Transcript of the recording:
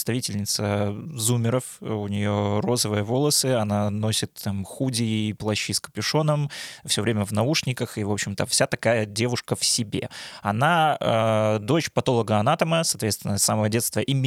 представительница зумеров. У нее розовые волосы, она носит там худи и плащи с капюшоном, все время в наушниках, и, в общем-то, вся такая девушка в себе. Она э, дочь патолога-анатома, соответственно, с самого детства